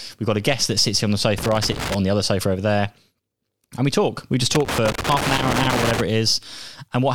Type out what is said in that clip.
We've got a guest that sits on the sofa, I sit on the other sofa over there. And we talk. We just talk for half an hour, an hour, whatever it is. And what